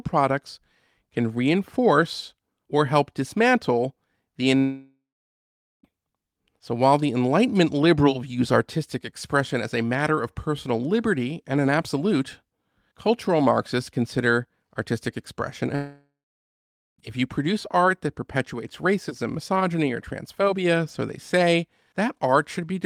products can reinforce or help dismantle the So while the Enlightenment liberal views artistic expression as a matter of personal liberty and an absolute, cultural Marxists consider artistic expression a If you produce art that perpetuates racism, misogyny, or transphobia, so they say, that art should be